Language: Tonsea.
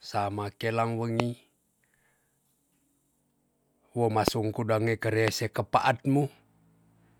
sa makelang wengi wo ma sungku dange kere se kepaat mu